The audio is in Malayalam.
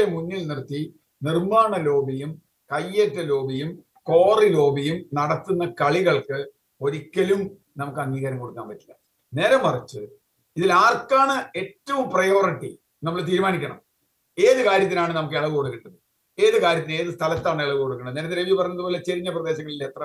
മുന്നിൽ നിർത്തി നിർമ്മാണ ലോബിയും കയ്യേറ്റ ലോബിയും കോറി ലോബിയും നടത്തുന്ന കളികൾക്ക് ഒരിക്കലും നമുക്ക് അംഗീകാരം കൊടുക്കാൻ പറ്റില്ല നേരെ മറിച്ച് ഇതിൽ ആർക്കാണ് ഏറ്റവും പ്രയോറിറ്റി നമ്മൾ തീരുമാനിക്കണം ഏത് കാര്യത്തിനാണ് നമുക്ക് ഇളവ് കൊടുക്കേണ്ടത് ഏത് കാര്യത്തിന് ഏത് സ്ഥലത്താണ് ഇളവ് കൊടുക്കേണ്ടത് നേരത്തെ രവി പറഞ്ഞതുപോലെ ചെരിഞ്ഞ പ്രദേശങ്ങളിൽ എത്ര